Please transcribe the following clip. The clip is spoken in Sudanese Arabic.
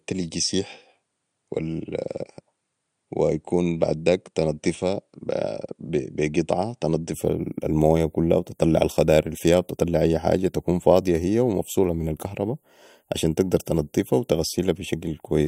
التلج يسيح ويكون بعداك تنضفا بي قطعة تنضف المويه كلها وتطلع الخضار الفيها وتطلع أي حاجه تكون فاضيه هي ومفصولا من الكهرباء عشان تقدر تنضفا وتغسلا بي شكل كويس